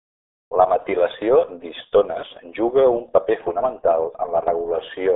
La metilació d'histones juga un paper fonamental en la regulació